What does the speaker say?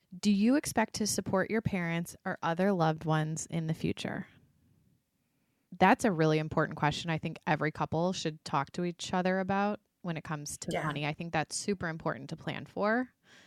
Do you expect to support your parents or other loved ones in the future? That's a really important question I think every couple should talk to each other about when it comes to yeah. money. I think that's super important to plan for.